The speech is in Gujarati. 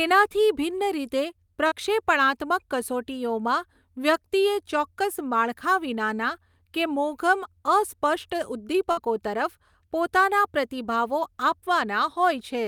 તેનાથી ભિન્ન રીતે પ્રક્ષેપણાત્મક કસોટીઓમાં વ્યક્તિએ ચોક્કસ માળખા વિનાના કે મોઘમ અસ્પષ્ટ ઉદ્દીપકો તરફ પોતાના પ્રતિભાવો આપવાના હોય છે.